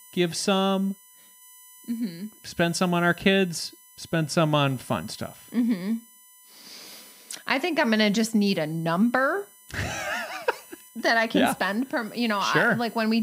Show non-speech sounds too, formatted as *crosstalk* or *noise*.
give some, mm-hmm. spend some on our kids, spend some on fun stuff. Mm-hmm. I think I'm gonna just need a number. *laughs* that I can yeah. spend per, you know, sure. I, like when we